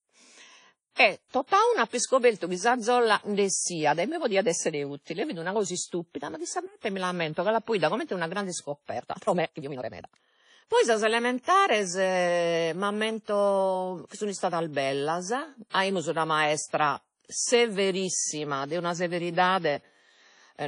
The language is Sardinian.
e tot'a unu apo iscopertu chi sa zolla nd'essiat e mi podiat essere utile, fit una cosa istupida ma chissà proite mi l'ammento, ca l'apo ida comente una grande iscoperta pro me, chi fio minore meda. Poi sas elementares m'ammento chi sun istadas bellas, aimus una maestra severissima de una severidade,